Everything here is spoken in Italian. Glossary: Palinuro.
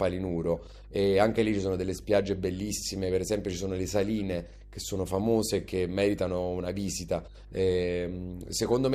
Palinuro. E anche lì ci sono delle spiagge bellissime, per esempio ci sono le saline che sono famose e che meritano una visita. Ehm, secondo me